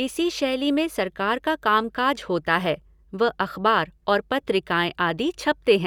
इसी शैली में सरकार का कामकाज होता है व अख़बार और पत्रिकाए आदि छपते